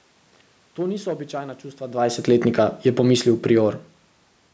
To niso običajna čustva dvajsetletnika, je pomislil prior.